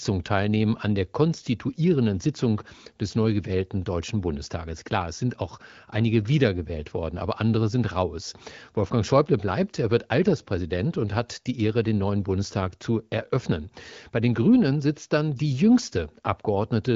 Sitzung teilnehmen, an der konstituierenden Sitzung des neu gewählten Deutschen Bundestages. Klar, es sind auch einige wiedergewählt worden, aber andere sind raus. Wolfgang Schäuble bleibt, er wird Alterspräsident und hat die Ehre, den neuen Bundestag zu eröffnen. Bei den Grünen sitzt dann die jüngste Abgeordnete